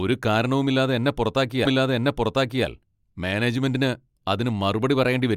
ഒരു കാരണവുമില്ലാതെ എന്നെ പുറത്താക്കിയാൽ മാനേജ്മെൻ്റിന് അതിന് മറുപടി പറയേണ്ടി വരും.